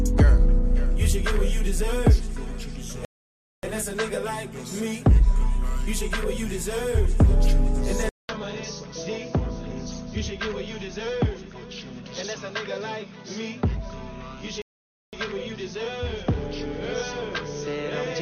you deserve. And that's a nigga like me. You should get what you deserve. And that's some of this deep. You should get what you deserve. And that's a nigga like me. You should get what you deserve. Said I'm